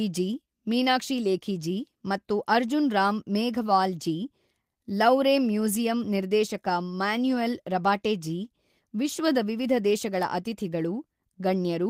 G, Meenakshi Lekhi ji ಮತ್ತು Arjun Ram Meghwal ji, Louvre museum ನಿರ್ದೇಶಕ Manuel Rabate ji, ವಿಶ್ವದ ವಿವಿಧ ದೇಶಗಳ ಅತಿಥಿಗಳು, ಗಣ್ಯರು,